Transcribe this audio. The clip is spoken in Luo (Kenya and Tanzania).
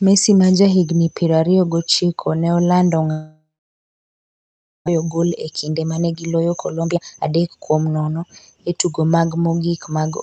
Messi ma jahigni piero ariyo gochiko ne olando loyo gol e kinde manegiloyo Colombia adek kuom nono e tugo mag mogik mag